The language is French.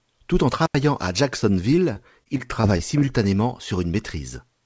Tout en travaillant à Jacksonville, il travaille simultanément sur une maîtrise.